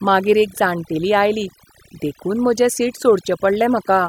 मागीर एक जाण्टेली आयली देखून म्हजे सीट सोडचें पडलें म्हाका.